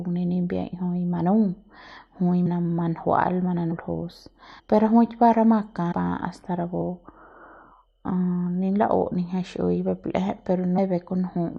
ne nimbiaiñ jui manu jui manama manjua'al mananu kuljus pero rajuik ba ramat kat bupa hasta rapu a ni la'u niñja xi'iui peuk l'eje per nueve kunju